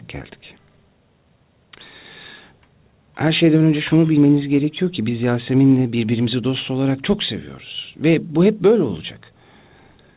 geldik. Her şeyden önce şunu bilmeniz gerekiyor ki biz Yasemin'le birbirimizi dost olarak çok seviyoruz. Ve bu hep böyle olacak.